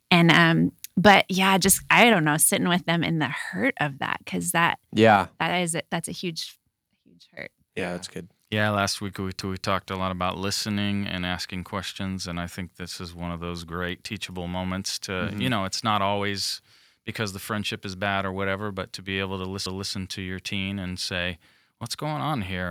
And um, but yeah, just I don't know, sitting with them in the hurt of that, because that yeah, that is That's a huge, huge hurt. Yeah, that's good. Yeah, last week we talked a lot about listening and asking questions, and I think this is one of those great teachable moments to, mm-hmm. you know, it's not always because the friendship is bad or whatever, but to be able to listen to your teen and say, what's going on here